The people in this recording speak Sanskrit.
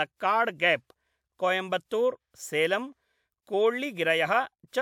पालक्काड्गैप्, कोयम्बत्तूर्, सेलम्, कोळ्ळिगिरयः च